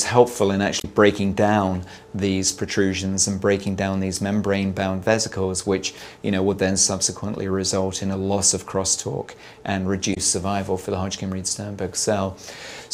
helpful in actually breaking down these protrusions and breaking down these membrane-bound vesicles, which you know would then subsequently result in a loss of crosstalk and reduced survival for the Hodgkin-Reed-Sternberg cell.